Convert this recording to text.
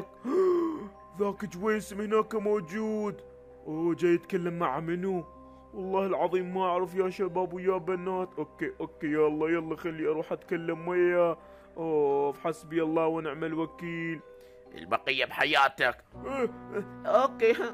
ذاك جويسم هناك موجود اوه جاي يتكلم مع منو والله العظيم ما اعرف يا شباب ويا بنات اوكي اوكي يلا يلا خلي اروح اتكلم وياه أوف حسبي الله ونعم الوكيل البقية بحياتك أوكي